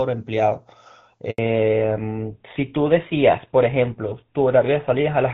o empleado. Em, si tú decías, por ejemplo, tu horario de salida es a las